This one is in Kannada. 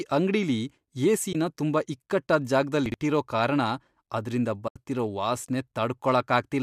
ಅಂಗ್ಡಿಲಿ ಏ.ಸಿ.ನ ತುಂಬಾ ಇಕ್ಕಟ್ಟಾದ್ ಜಾಗ್ದಲ್ ಇಟ್ಟಿರೋ ಕಾರಣ ಅದ್ರಿಂದ ಬರ್ತಿರೋ ವಾಸ್ನೆ ತಡ್ಕೊಳಕ್ಕಾಗ್ತಿಲ್ಲ.